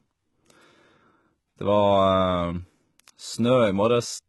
Det var snø i morges.